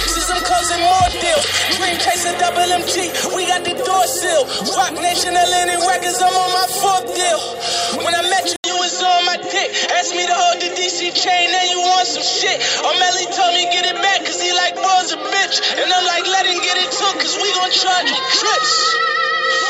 sixes, I'm closing more deals. Dream chasing double MG, we got the door sealed. Roc Nation, Atlantic Records, I'm on my fourth deal. When I met you, you was on my dick. Asked me to hold the DC chain, Now you want some shit. Omelly told me get it back, cause he like bro's a bitch. And I'm like, let him get it too, cause we gon' charge you trips.